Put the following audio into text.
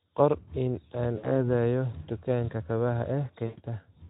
qor in aan aadayo dukaanka kabaha ee kaynta